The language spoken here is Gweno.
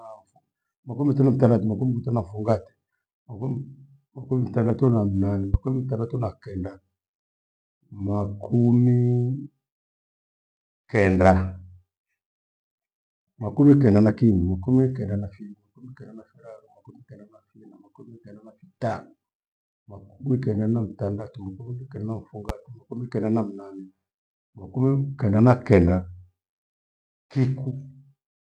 makumi kenda na mtandatu makumi tena fungate, makumi kitaghato na mnane, makumi kitaghato na kenda, makumii kendaa. Makumi kenda na kimwi, makumi kenda na fiwi, makumi kenda na firaru, makumi kenda na fina, makumi kenda na vitano, makumi kenda na matndatu, mkumi kenda na ufungate, makumi kenda na mnane, makumi kenda na kenda, kiku.